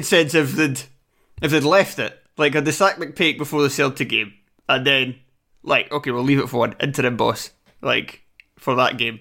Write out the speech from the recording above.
sense if they'd if they'd left it, like had they sacked McPake before the Celtic game, and then like, okay, we'll leave it for one interim boss, like for that game.